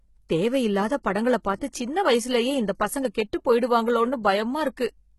தேவை இல்லாத படங்களை பாத்து சின்ன வயசுலயே இந்த பசங்க கெட்டு போயிடுவாங்களோனு பயமா இருக்கு